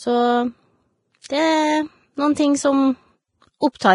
Så det er noen ting som opptar